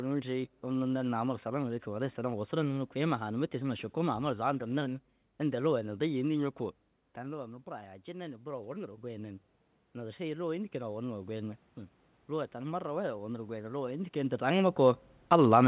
buranii ncii unnu nir ni ama salamu alleikum woleisam wosu ra num ni kuima haanimme tiisiŋa šukuuma ama ru zaandin nir ni inda luga ai ninda yêendii ñikuu tani luga ai mire buru ayaajine buru owor nuruu goyine ni. Naazire hêe luga înni keenaa owor numa i goyine? Hi luga ai tani marra wahid owor nuruu i goyine. Luga înni kee inta tani unnu koo Alla lauma